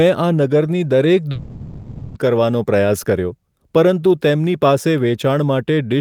મેં આ નગરની દરેક કરવાનો પ્રયાસ કર્યો, પરંતુ તેમની પાસે વેચાણ માટે